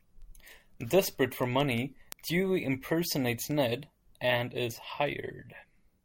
Desperate for money, Dewey impersonates Ned and is hired.